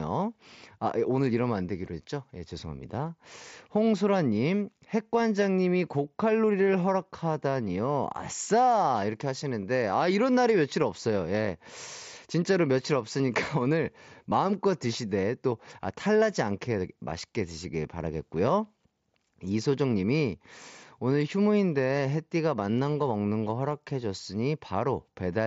같네요. 아, 예, 오늘 이러면 안 되기로 했죠? 예, 죄송합니다. 홍소라님, 핵관장님이 고칼로리를 허락하다니요. 아싸! 이렇게 하시는데, 아, 이런 날이 며칠 없어요. 예. 진짜로 며칠 없으니까 오늘 마음껏 드시되 또 아, 탈나지 않게 맛있게 드시길 바라겠고요. 이소정 님이 오늘 휴무인데 햇띠가 맛난거 먹는 거 허락해줬으니 바로 배달